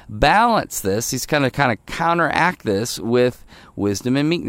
balance this. He's kind of kind of counteract this with wisdom and